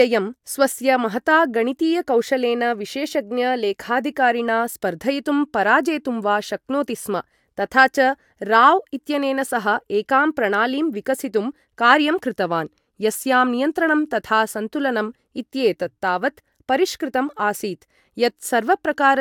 इत्ययं स्वस्य महता गणितीयकौशलेन विशेषज्ञ लेखाधिकारिणा स्पर्धयितुं पराजेतुं वा शक्नोति स्म, तथा च राव् इत्यनेन सह एकां प्रणालीं विकसितुं कार्यं कृतवान्, यस्यां नियन्त्रणं तथा सन्तुलनम् इत्येतत् तावत् परिष्कृतम् आसीत् यत् सर्वप्रकारस्य